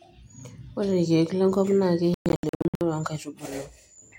ore irkeek lenkop naa keingial euonore oo nkaitubulu